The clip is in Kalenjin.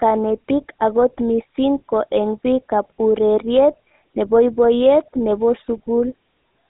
kanetik akot mising' ko eng' pik ab ureriet poipoyet nepo sukul